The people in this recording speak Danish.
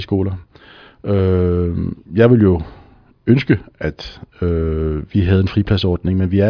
friskoler. Øh, jeg vil jo ønske, at øh, vi havde en fripladsordning, men vi er